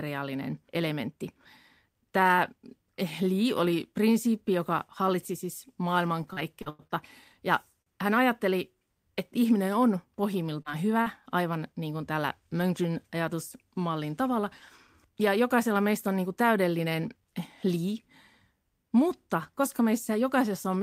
materiaalinen elementti. Tämä li oli prinsiippi, joka hallitsi siis maailmankaikkeutta, ja hän ajatteli, että ihminen on pohjimmiltaan hyvä, aivan niin kuin tällä Mönchyn ajatusmallin tavalla, ja jokaisella meistä on niin kuin täydellinen li, mutta koska meissä jokaisessa on